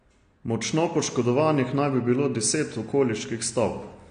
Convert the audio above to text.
Močno poškodovanih naj bi bilo deset okoliških stavb.